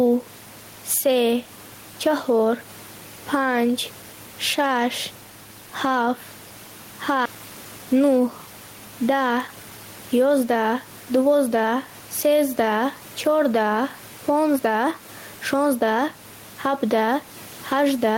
се, чаҳор, панҷ, шаш, ҳафт, ҳашт, нӯҳ, даҳ, ёздаҳ, дувоздаҳ, сенздаҳ, чордаҳ, понздаҳ, шонздаҳ, ҳабдаҳ, ҳаждаҳ,